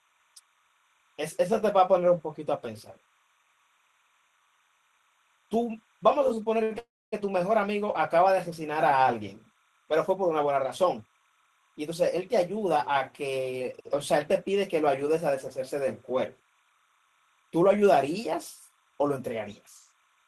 es- esa te va a poner un poquito a pensar. Tú, vamos a suponer que tu mejor amigo acaba de asesinar a alguien, pero fue por una buena razón. Y entonces él te ayuda a que, o sea, él te pide que lo ayudes a deshacerse del cuerpo. ¿Tú lo ayudarías o lo entregarías?